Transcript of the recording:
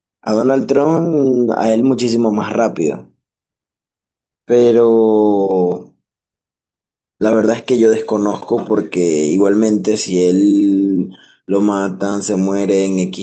a Donald Trump, a él muchísimo más rápido. Pero la verdad es que yo desconozco porque igualmente si él lo matan, se muere en